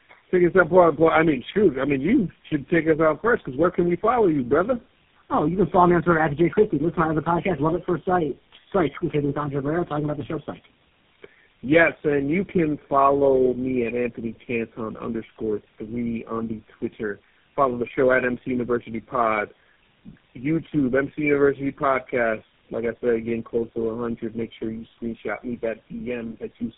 take us out, but, but i mean shoot i mean you should take us out first because where can we follow you brother Oh, you can follow me on Twitter at the Jake Christie. Listen to my other podcast, Love It First Sight, Psych, which I do with Andre Barrera, talking about the show Psych. Yes, and you can follow me at Anthony Canton underscore three on the Twitter. Follow the show at MC University Pod, YouTube, MC University Podcast. Like I said, again, close to 100. Make sure you screenshot me that DM that you